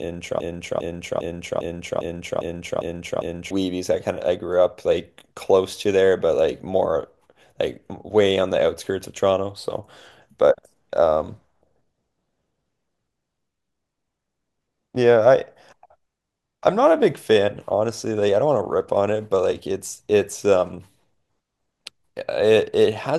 we because I kind of I grew up like close to there, but like more like way on the outskirts of Toronto. So, but um yeah, I I'm not a big fan honestly. Like I don't want to rip on it, but like it's it's um it, it has